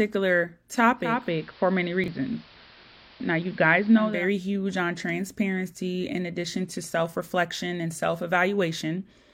particular topic for many reasons. Now, you guys know that I'm very huge on transparency in addition to self reflection and self evaluation.